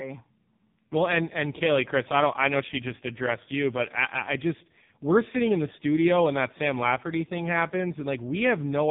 well and and Caley chris i don't i know she just addressed you but i i just we're sitting in the studio and that sam lafferty thing happens and like we have no